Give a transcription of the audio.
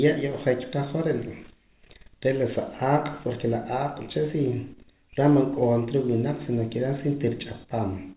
yojaak' qahoj re' la sa aq' porque la aq' uche sí nra man k'onata ruu' wunaq sino que reh sí tiruch'apaam.